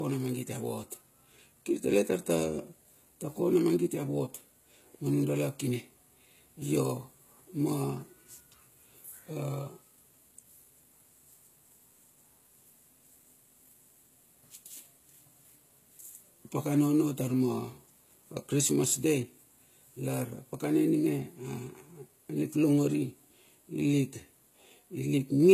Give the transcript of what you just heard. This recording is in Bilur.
kona mangit ia vot. Kiri tale tar ta kona mangit ia vot manudala kine, io ma pakana ono tar ma krismas day lar, ma pakana ininge alik longori ilik ngir